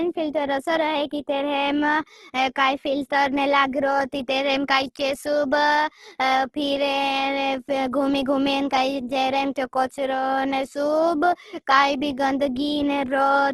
फिल्टर असर है कि तेरेहें काई फिल्टर ने लाग रोती। तेरेहें काई चेसुब फीरें गुमी गुमें काई जेरें चोकोच रोने। सुब काई भी गंदगी ने रोती,